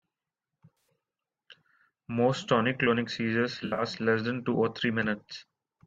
Most tonic-clonic seizures last less than two or three minutes.